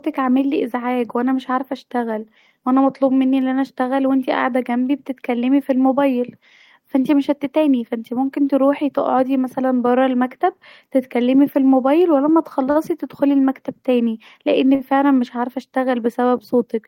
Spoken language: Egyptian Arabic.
عاملي ازعاج وانا مش عارفه اشتغل وانا مطلوب مني أن انا اشتغل وانتي قاعده جمبي بتتكلمي في الموبايل ف انتي مشتتاني ف انتي ممكن تروحي تقعدي مثلا برا المكتب تتكلمي في الموبايل ولما تخلصي تدخلي المكتب تاني لاني فعلا مش عارفه اشتغل بسبب صوتك